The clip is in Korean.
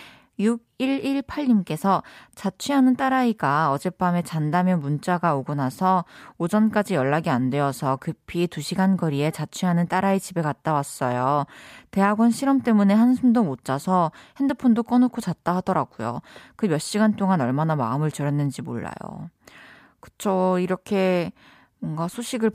6118님께서 자취하는 딸아이가 어젯밤에 잔다며 문자가 오고 나서 오전까지 연락이 안 되어서 급히 2시간 거리에 자취하는 딸아이 집에 갔다 왔어요. 대학원 실험 때문에 한숨도 못 자서 핸드폰도 꺼놓고 잤다 하더라고요. 그 몇 시간 동안 얼마나 마음을 졸였는지 몰라요. 그쵸. 이렇게 뭔가 소식을